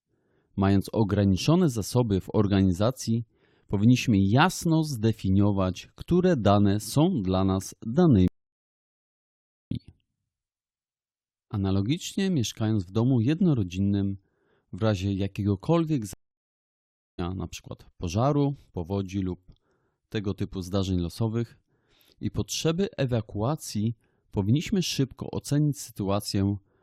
Mając ograniczone zasoby w organizacji, powinniśmy jasno zdefiniować, które dane są dla nas danymi Analogicznie, mieszkając w domu jednorodzinnym, w razie jakiegokolwiek np. pożaru, powodzi lub tego typu zdarzeń losowych i potrzeby ewakuacji, powinniśmy szybko ocenić sytuację